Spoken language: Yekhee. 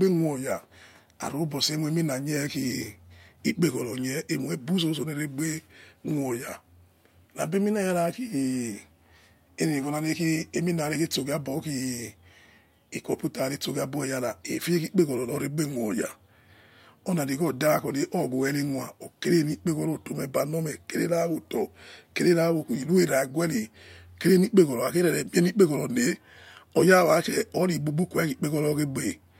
khuoya airobo sin mo ikpehoro khe emobusoso liregbe khuoye lage mirey la beliaigwo eme la leghe sogha bo ekhi computer, eghie sogha agbo eyara loregbe khioya ola i aigwo da yakhore ogwe ere khume kere oto kere okhui roare ghure okhagere meliekpeghoro le oya wa olibubu khique ue ekpeghoro ghe be